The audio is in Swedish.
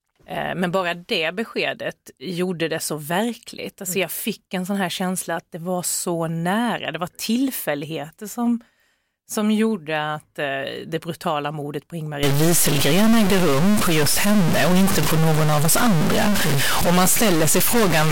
Eh, men bara det beskedet gjorde det så verkligt. Alltså jag fick en sån här känsla att det var så nära, det var tillfälligheter som som gjorde att eh, det brutala mordet på Ingmarie Wieselgren ägde rum på just henne och inte på någon av oss andra. Mm. Och man ställer sig frågan